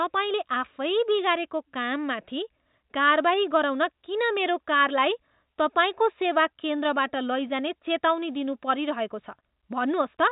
तपाईँले आफै बिगारेको काममाथि कारवाही गराउन किन मेरो कारलाई तपाईँको सेवा केन्द्रबाट लैजाने चेतावनी दिनु परिरहेको छ? भन्नुहोस् त?